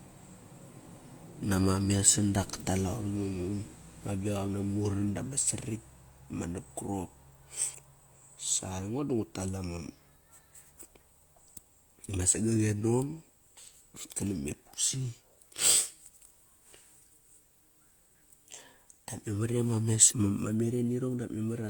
nama mesan dak katal la om nama abeqam namauran dap ma sarakt, ma nap karop sa aingo du ngutal ama mam sagak enong kana ma pusi. Dap memari ama mesan ama meren irong dap mamara